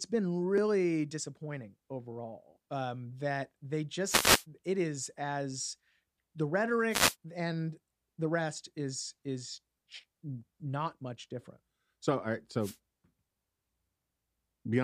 been really disappointing overall um, that they just, it is as the rhetoric and the rest is, is not much different. So all right, so beyond